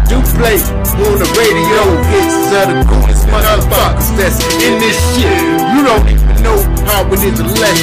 do play on the radio hits of the coolest motherfuckers that's in this shit. You don't even know how it is unless